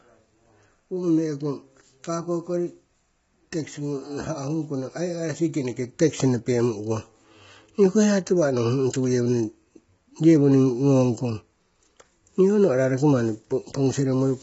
Owo neme'kong kako kori tax hahemu'kong, irc ki eneke tax nepemu'kong. Nii hoko tiwa' nohungong ontoku yewoning, yewoning ngongkong? Nii ho no'ra roki manni pongusere morokong,